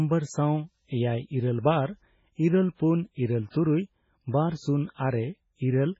number ᱥᱟᱣ ᱮᱭᱟᱭ ᱤᱨᱟᱹᱞ ᱵᱟᱨ ᱤᱨᱟᱹᱞ ᱯᱩᱱ ᱤᱨᱟᱹᱞ ᱛᱩᱨᱩᱭ ᱹᱵᱟᱨ ᱥᱩᱱ ᱟᱨᱮ ᱤᱨᱟᱹᱞ